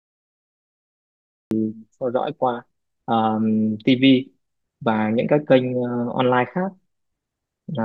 thì theo dõi qua ờm, TV và những các kênh ờ, online khác Là